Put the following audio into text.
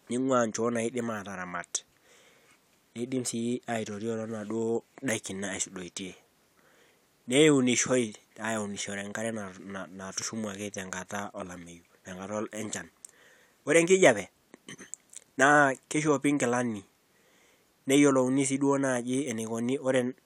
ningua nchoo naidim ataramat nidim aitotio tonaduo dakin natushumutuo neunishoi tenkata enchan ore enkijape na kishopi nkilani neyiolouni enikuni